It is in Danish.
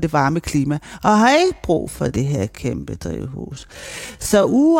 det varme klima, og har ikke brug for det her kæmpe drivhus. Så